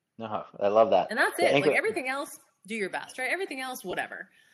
no, uh-huh. I love that. And that's the it. Anchor- like everything else, do your best, right? Everything else, whatever.